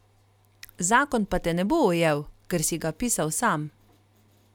Zakon pa te ne bo ujel, ker si ga pisal sam.